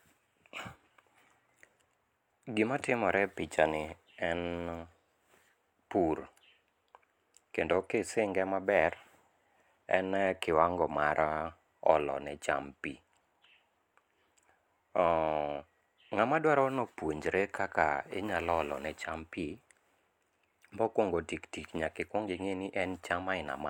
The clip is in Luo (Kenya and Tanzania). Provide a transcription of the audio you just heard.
Gimatimore e pichani en pur kendo kisinge maber en kiwango' mar olonecham pi, nga'madwaro ni opuonjre kaka inyalo olone cham pi, mokuongo' tik tik nyaka ikuongi ngi' ni en cham aina